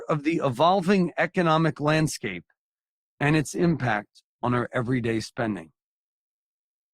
of the evolving economic landscape and its impact on our everyday spending.